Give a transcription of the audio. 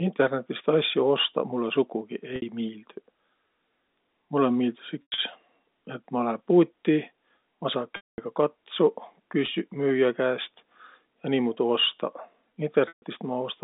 Internetist asjo ostaq mullõ sukugi ei miildüq. Mullõ miildüs iks, et ma lää puuti, ma saa käega katsuq, küssüq müüjä käest ja niimuudu ostaq. Internetist ma osta